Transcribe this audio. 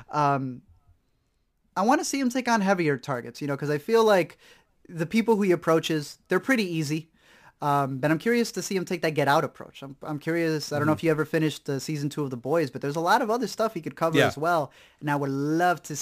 Um, I want to see him take on heavier targets, you know, because I feel like the people who he approaches, they're pretty easy. Um, but I'm curious to see him take that get out approach. I'm, I'm curious. I don't mm-hmm. know if mm-hmm. you ever finished uh, season two of The Boys, but there's a lot of other stuff he could cover yeah. as well. And I would love to